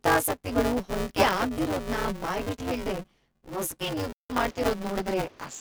ಹಿತಾಸಕ್ತಿಗಳು ಹೊಂದ್ಕೆ ಆಗ್ದಿರೋದ್ನ ಬಾಯ್ಬಿಟ್‌ ಹೇಳ್ದೆ ಮುಸುಕಿನ್‌ ಯುದ್ಧ ಮಾಡ್ತಿರೋದ್ ನೋಡುದ್ರೆ‌